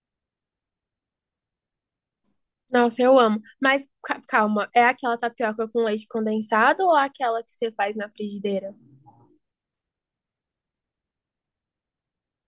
Nossa, eu amo. Mas ca- calma, é aquela tapioca com leite condensado ou aquela que você faz na frigideira?